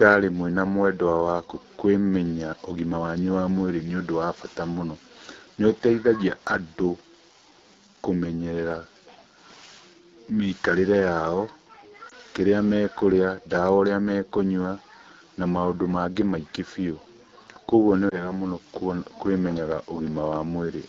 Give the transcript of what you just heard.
mwĩna mwenda waku kwĩmenya ũgima wanyu wa mwĩrĩ nĩũndũ wa bata mũno. Nĩ ũteithagia andũ kũmenyerera mĩikarĩre yao, kĩrĩa mekũrĩa, ndawa ũrĩa mekũnyua, na maũndũmangĩ maingĩ biũ. Koguo nĩ mũno kwĩmenyaga ũgima wa mwĩrĩ